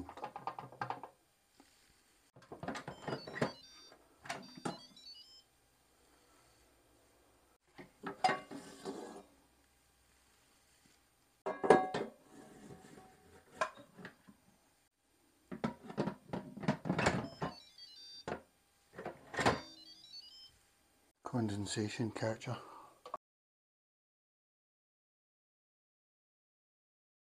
condensation catcher